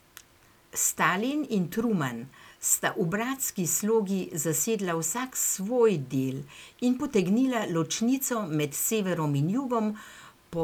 Stalin in Truman sta v bratski slogi zasedla vsak svoj del in potegnila ločnico med severom in jugom po